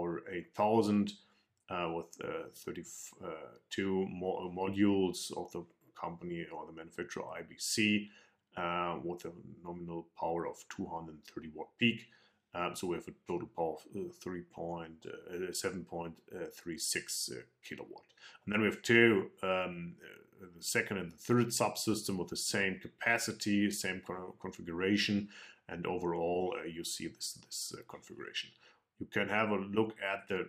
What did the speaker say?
8000 uh, with uh, 32 uh, mo modules of the company or the manufacturer IBC uh, with a nominal power of 230 watt peak. Um, so we have a total power of uh, three uh, uh, seven point uh, three six uh, kilowatt. And then we have two, um, the second and the third subsystem with the same capacity, same configuration, and overall you see this this configuration. You can have a look at the